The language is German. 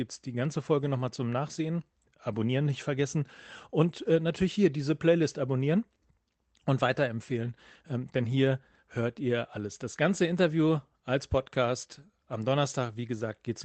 gibt es die ganze Folge nochmal zum Nachsehen. Abonnieren nicht vergessen. Und äh, natürlich hier diese Playlist abonnieren und weiterempfehlen, ähm, denn hier hört ihr alles. Das ganze Interview als Podcast am Donnerstag, wie gesagt, geht's